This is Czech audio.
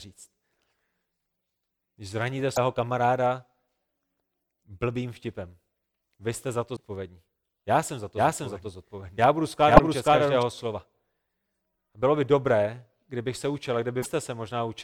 neříct. Když zraníte svého kamaráda blbým vtipem, vy jste za to zodpovědní. Já jsem za to zodpovědný. Já budu skládat účet z každého slova. Bylo by dobré, kdybych se učil, a kdyby jste se možná